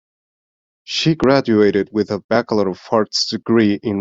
She graduated with a bachelor of arts degree in